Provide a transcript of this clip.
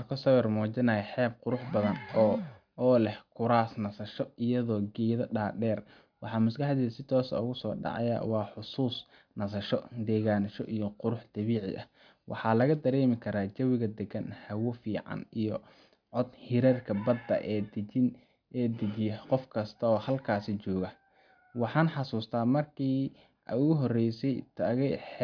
arko sawir mujinaya xeb qurax badan oo leh kuras nasasho iyo geeda dar der waxaa maskaxdeyda sitos ah ogu so dacaya waa xusus nasasho degan iyo qurux dabici ah waxaa laga daremi karaa jawiga dagan iyo cod hireedka badka